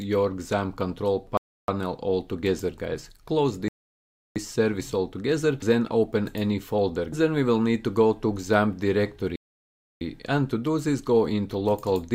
your your XAMPP control panel altogether guys. Close this service altogether, then open any folder. Then we will need to go to XAMPP directory and to do this go into local